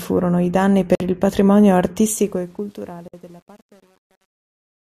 furono i danni per il patrimonio artistico e culturale della parte orientale dell'isola.